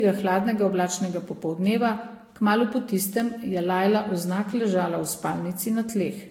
hladnega oblačnega popoldneva kmalu po tistem je Lajla vznak ležala v spalnici na tleh.